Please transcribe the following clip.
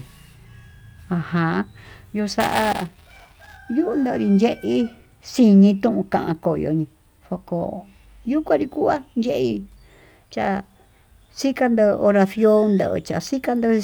ján yoxa'a yuu nahí ye'í xinii tuka'á koyo'ó yoko yuka nikuá ye'í chá xhikanó hora nfio ndo'o xhikano'o